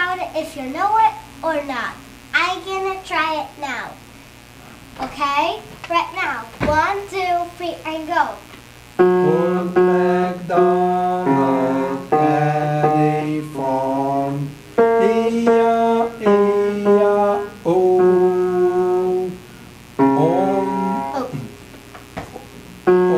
about it if you know it or not. I'm gonna try it now. Okay? Right now. One, two, three, and go. Old MacDonald had a farm. E-ya, e-ya, oh. On, oh.